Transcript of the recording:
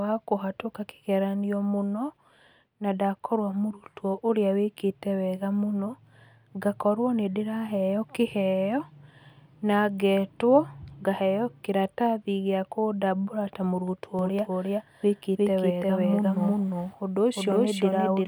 wa kũhetũka kĩgeranio mũno na ndakorwo mũrutwo ũrĩa wĩkĩte wega mũno, ngakorwo nĩ ndĩraheyo kĩheyo na ngetwo ngaheyo kĩrathi gĩa kũndambũra ta mũrutwo ũrĩa wĩkĩte wega mũno. Ũndũ ũcio nĩ